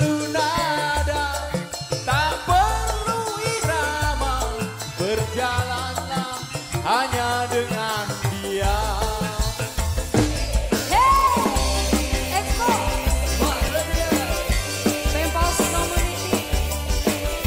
dengan dia